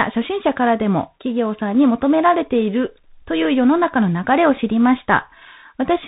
初心者からでも企業さんに求められているという世の中の流れを知りました。私